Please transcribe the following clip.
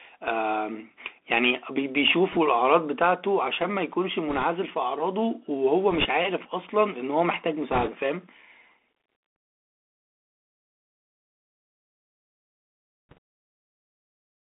آم، يعني بي- بيشوفوا الاعراض بتاعته عشان ما يكونش منعزل في اعراضه وهو مش عارف اصلا ان هو محتاج مساعدة فاهم